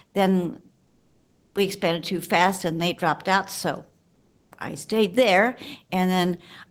then we expanded too fast and they dropped out. So I stayed there. And then